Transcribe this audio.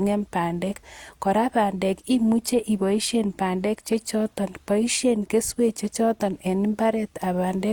bandek. Kora bandek imuche iboisien bandek chechoton, boisie keswek chechoton en imbaret ab bandek